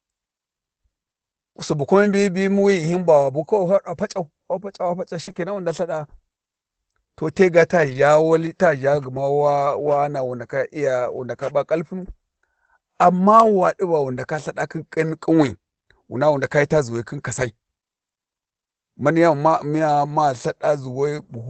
subu kumi mbiyi hyi biyi wi ghinhina va wa bu sai waɗa pac'au wa pac'au wa pac'au wa pacɗa shike nan wu ndaka lthada'a to te ga ta zha wali ta zha wa wa ghana wu ndaka iya'a wu ndaka p'a kalpunu. Amma wa ɗu va wu ndaka lthaɗa khin khin ƙhinwi wu na wu ndaka yita zuwi ya khin kassai mani yan bu ma u'miya ma lthada zuwai